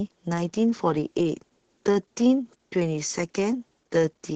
nineteen forty eight thirteen twenty Second thirty